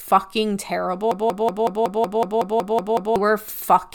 fucking terrible, were fucking